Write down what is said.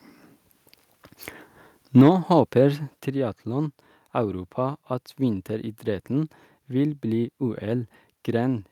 Nå håper triatlon-Europa at vinteridretten vil bli OL-gren